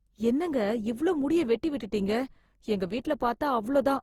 என்னங்க, இவ்ளோ முடிய வெட்டி விட்டுடீங்க, எங்க வீட்ல பாத்தா அவ்ளோ தான்.